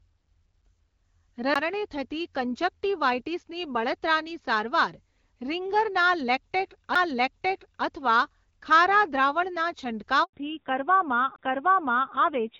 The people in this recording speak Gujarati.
કારણે થતી કંજક્ટીવાઈટીસની બળતરાની સારવાર રિંગરના લેક્ટેટ અથવા ખારા દ્રાવણના છંટકાવથી કરવામાં આવે છે.